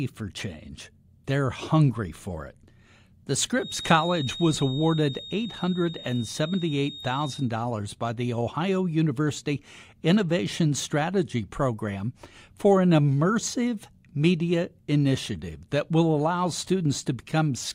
for change, they're hungry for it. The Scripps College was awarded $878,000 by the Ohio University Innovation Strategy Program for an immersive media initiative that will allow students to become